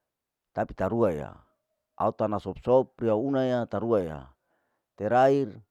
tapi tarua ya au, au tanah sop sop riya unaya taruna ya, terakhir